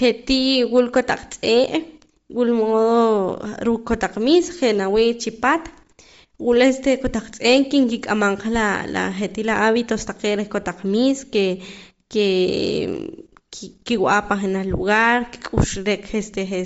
je'tii wul kotaq tz'e' wulmood ruu' kotaq miis je' nawii' chipaat wula este kotaq tz'e' ke nkik'amam la laa je'tii la hábitos taqee' reh kotaq miis ke kee kiwa' pan jenaj lugaar nkik'ux re'ka este je'